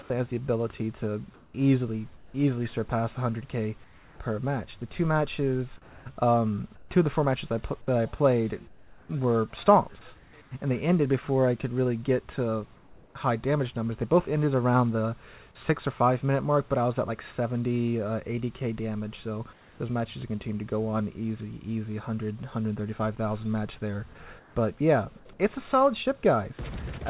definitely has the ability to easily easily surpass 100k per match. The two matches, um, two of the four matches I that I played were stomps, and they ended before I could really get to high damage numbers. They both ended around the six or five minute mark, but I was at like 70, uh, 80k damage. So those matches continue to go on easy, easy 100, 135,000 match there. But yeah, it's a solid ship, guys.